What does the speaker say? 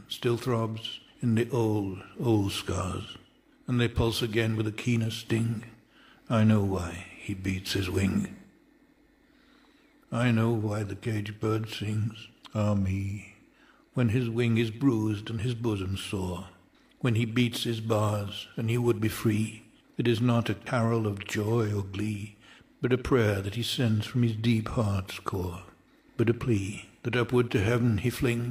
still throbs in the old, old scars, and they pulse again with a keener sting. I know why he beats his wing. I know why the caged bird sings, ah me, when his wing is bruised and his bosom sore when he beats his bars, and he would be free. It is not a carol of joy or glee, but a prayer that he sends from his deep heart's core, but a plea that upward to heaven he flings.